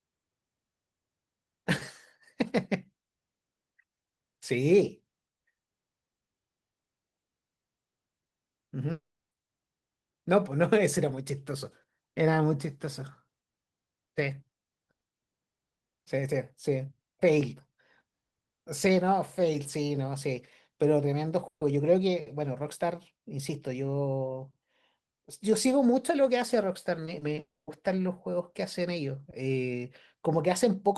Sí. Ujú. No, pues no, ese era muy chistoso. Era muy chistoso. Sí, sí, sí, sí. Fail. Sí, no, fail, sí, no, sí. Pero tremendo juego. Yo creo que, bueno, Rockstar, insisto, yo, yo sigo mucho lo que hace Rockstar. Me, me, gustan los juegos que hacen ellos. Eh, como que hacen pocos